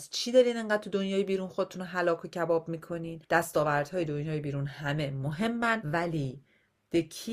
چی دارین انقدر تو دنیای بیرون خودتون رو هلاک و کباب میکنین دستاوردهای دنیای بیرون همه مهمن ولی the